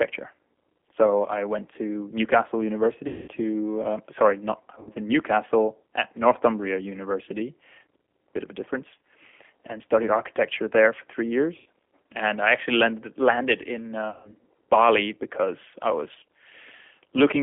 architecture. So I went to Newcastle University to, uh, sorry, not, I went to Newcastle at Northumbria University, bit of a difference, and studied architecture there for three years. And I actually landed, landed in um, Bali because I was looking